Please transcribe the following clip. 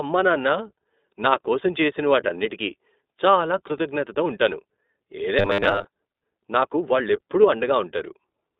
అమ్మా నాన్న నా కోసం చేసిన వాటన్నిటికీ చాలా కృతజ్ఞతతో ఉంటాను. ఏదేమైనా నాకు వాళ్లెప్పుడూ అండగా ఉంటారు.